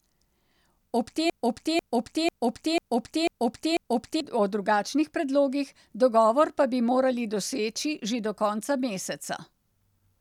Ob tem o drugačnih predlogih, dogovor pa bi morali doseči že do konca meseca.